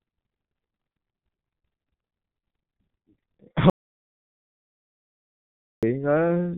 ừ biển ở